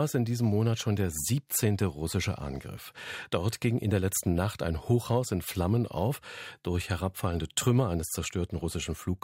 es in diesem Monat schon der 17. russische Angriff. Dort ging in der letzten Nacht ein Hochhaus in Flammen auf. Durch herabfallende Trümmer eines zerstörten russischen